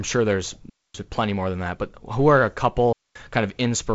sure there's plenty more than that but who are a couple kind of